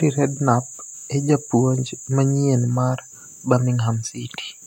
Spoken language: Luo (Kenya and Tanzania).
Redknapp e japuonj manyien mar Birmingham City